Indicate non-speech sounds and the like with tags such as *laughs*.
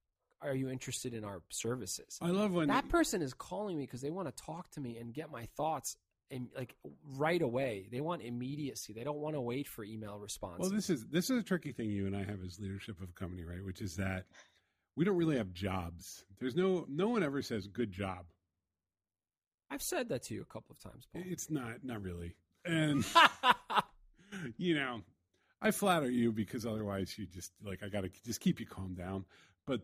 are you interested in our services? I love when that person is calling me because they want to talk to me and get my thoughts and like right away. They want immediacy. They don't want to wait for email responses. Well, this is this is a tricky thing you and I have as leadership of a company, right? Which is that we don't really have jobs. There's no no one ever says good job. I've said that to you a couple of times, Paul. It's not not really. And *laughs* you know, I flatter you because otherwise you just like I got to just keep you calm down. But